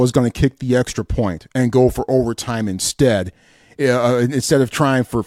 was going to kick the extra point and go for overtime instead. Uh, uh, instead of trying for